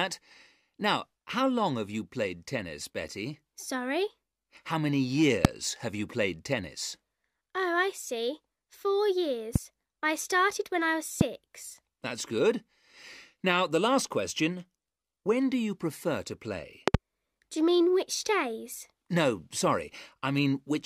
that. Now, how long have you played tennis, Betty? Sorry? How many years have you played tennis? Oh, I see. Four years. I started when I was six. That's good. Now, the last question. When do you prefer to play? Do you mean which days? No, sorry. I mean which